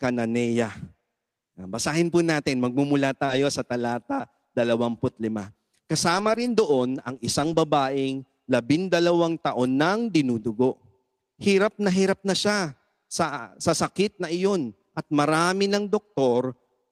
Kananeya. Ah, basahin po natin, magmumula tayo sa talata 25. Kasama rin doon ang isang babaeng labindalawang taon ng dinudugo. Hirap na hirap na siya sa, sa sakit na iyon at marami ng doktor